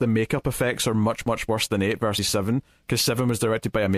the makeup effects are much much worse than eight versus seven because seven was directed by a